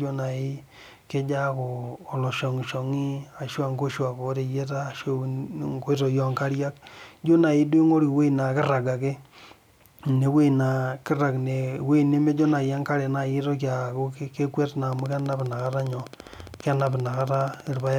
nai kejo aaku oloishongishongi ashu nkoshuak oreyieta ijo nai aingoru ewoi na kirag ewoi nakejo enkare airag amu kenap naa enkare nakata irpaek